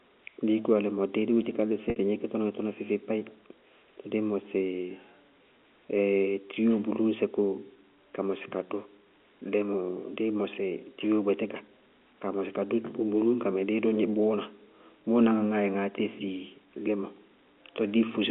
dí tukúwá límɔ, díí búti ka lísí dɩ gníkítɔníŋɛ tʋná feé-feé páí! Díí mɔsɩ tiiyóo bulúu ñsɛ kóo ka mɔsɩ ka dʋ, díí mɔsɩ tiiyóo gbɛtíka ka mɔsɩ ka dʋ bulúu ñka mɛ, díí dʋ bʋʋna, bʋʋna ŋáá yɛ ŋaá tési límɔ, tɔɔ díí fosi